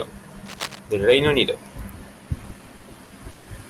del Reino Unido.